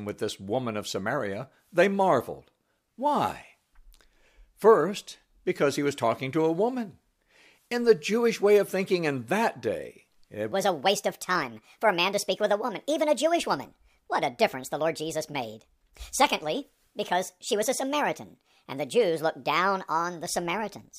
with this woman of Samaria, they marveled. Why? First, because he was talking to a woman. In the Jewish way of thinking in that day, it was a waste of time for a man to speak with a woman, even a Jewish woman. What a difference the Lord Jesus made. Secondly, because she was a Samaritan, and the Jews looked down on the Samaritans.